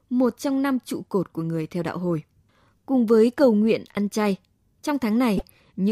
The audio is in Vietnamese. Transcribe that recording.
một trong năm trụ cột của người theo đạo Hồi. Cùng với cầu nguyện ăn chay, trong tháng này, những